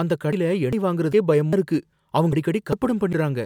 அந்தக் கடைல எண்ணெய் வாங்குறதுக்கே பயமா இருக்கு, அவங்க அடிக்கடி கலப்படம் பண்ணிடறாங்க.